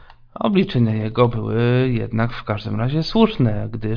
"Obliczenia jego były jednak w każdym razie słuszne, gdyż